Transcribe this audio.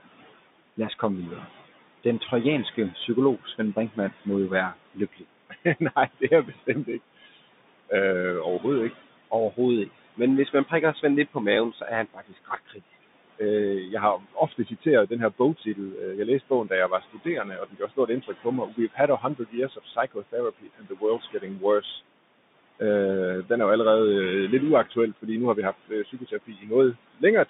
lad os komme videre. Den trojanske psykolog Svend Brinkmann må jo være lykkelig. Nej, det er jeg bestemt ikke. Øh, overhovedet ikke. Overhovedet ikke. Men hvis man prikker Svend lidt på maven, så er han faktisk ret kritisk. Øh, jeg har ofte citeret den her bogtitel. Øh, jeg læste bogen, da jeg var studerende, og den gjorde stort indtryk på mig. We've had a hundred years of psychotherapy, and the world's getting worse. Øh, den er jo allerede øh, lidt uaktuel, fordi nu har vi haft øh, psykoterapi i noget længere